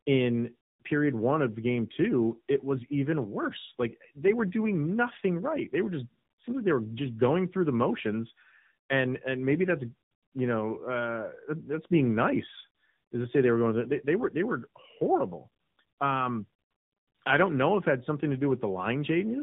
In period one of game two, it was even worse. Like they were doing nothing right. They were just seems like they were just going through the motions, and and maybe that's you know uh, that's being nice is to say they were going through. They, they were they were horrible. Um, I don't know if it had something to do with the line changes.